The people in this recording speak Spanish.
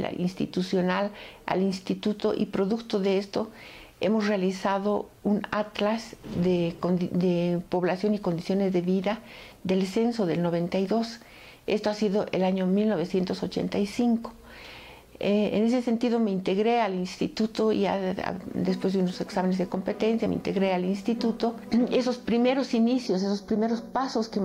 al institucional, al instituto y producto de esto hemos realizado un atlas de, población y condiciones de vida del censo del 92. Esto ha sido el año 1985. Eh, en ese sentido me integré al instituto y después de unos exámenes de competencia me integré al instituto. Esos primeros inicios, esos primeros pasos que